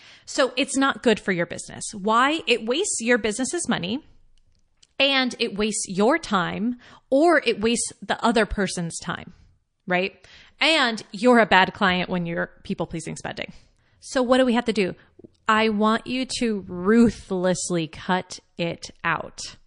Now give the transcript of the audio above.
So it's not good for your business. Why? It wastes your business's money and it wastes your time or it wastes the other person's time, right? And you're a bad client when you're people pleasing spending. So, what do we have to do? I want you to ruthlessly cut it out.